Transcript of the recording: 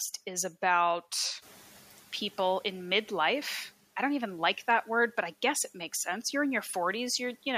is about people in midlife. I don't even like that word, but I guess it makes sense. You're in your 40s, you're, you